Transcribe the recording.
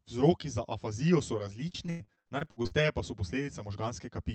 Vzroki za afazijo so različni, najpogosteje pa so posledica možganske kapi.